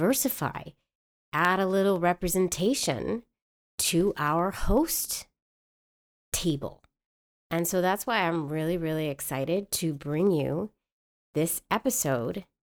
diversify, add a little representation to our host table. And so that's why I'm really, really excited to bring you this episode